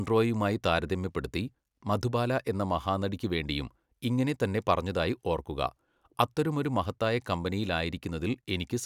മൺറോയുമായി താരതമ്യപ്പെടുത്തി, മധുബാല എന്ന മഹാനടിക്ക് വേണ്ടിയും ഇങ്ങനെ തന്നെ പറഞ്ഞതായി ഓർക്കുക, അത്തരമൊരു മഹത്തായ കമ്പനിയിൽ ആയിരിക്കുന്നതിൽ എനിക്ക്